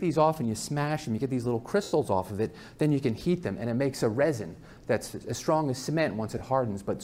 these off and you smash them, you get these little crystals off of it, then you can heat them, and it makes a resin that's as strong as cement once it hardens, but